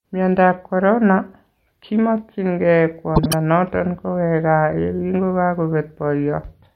Myandab korona:kimakyingee kwondo noton koweek kaa yekinkokakobeet boyoot